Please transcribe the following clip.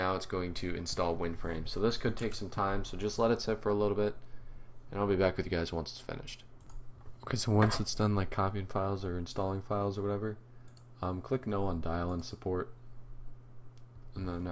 now it's going to install WinFrame. So this could take some time, so just let it sit for a little bit, and I'll be back with you guys once it's finished. Okay, so once it's done like copying files or installing files or whatever, um, click no on dial-in support, and then now